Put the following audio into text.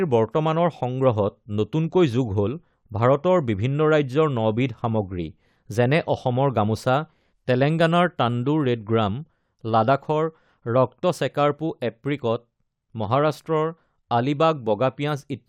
ৰ বৰ্তমানৰ সংগ্ৰহত নতুনকৈ যোগ হ'ল ভাৰতৰ বিভিন্ন ৰাজ্যৰ ৯ বিধ সামগ্ৰী যেনে অসমৰ গামোচা, তেলেংগানাৰ তাণ্ডুৰ ৰেডগ্ৰাম, লাডাখৰ ৰক্তছেকাৰ্পো এপ্ৰিকট, মহাৰাষ্ট্ৰৰ আলিবাগ বগা পিঁয়াজ